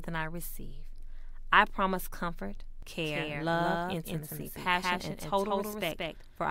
than I receive. I promise comfort, care, love, intimacy, passion, and total respect for